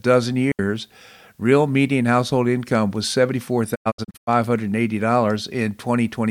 dozen years. Real median household income was $74,580 in 2022,